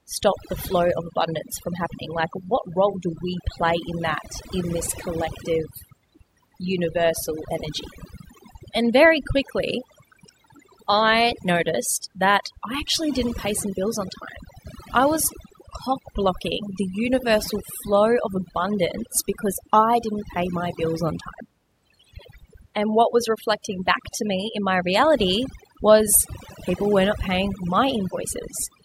stop the flow of abundance from happening? Like what role do we play in that in this collective universal energy? And very quickly, I noticed that I actually didn't pay some bills on time. I was cock blocking the universal flow of abundance because I didn't pay my bills on time. And what was reflecting back to me in my reality was people were not paying my invoices.